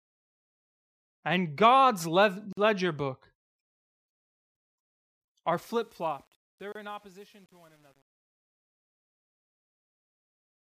and God's le- ledger book are flip flopped, they're in opposition to one another. What